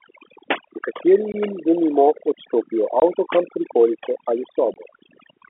Nekateri jim denimo odstopijo avtokamp prikolico ali sobo.